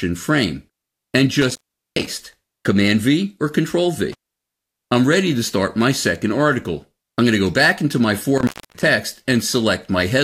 frame and just paste Command V or Control V. I'm ready to start my second article. I'm going to go back into my formatted text and select my